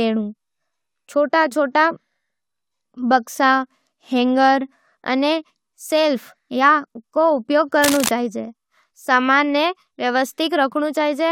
देवो। छोटे-छोटे बक्सा, हैंगर अने शेल्फ का उपयोग कर, सामान ने व्यवस्थित रखो।